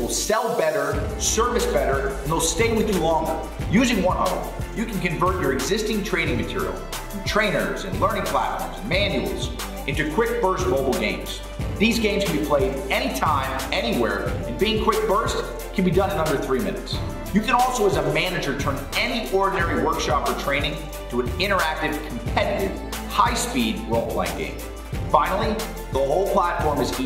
will sell better, service better, and they'll stay with you longer. Using 1Huddle, you can convert your existing training material trainers and learning platforms and manuals into Quick Burst mobile games. These games can be played anytime, anywhere, and being Quick Burst can be done in under three minutes. You can also, as a manager, turn any ordinary workshop or training to an interactive, competitive, high-speed role-playing game. Finally, the whole platform is